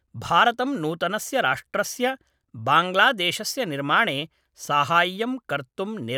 भारतं नूतनस्य राष्ट्रस्य बाङ्ग्लादेशस्य निर्माणे साहाय्यं कर्तुं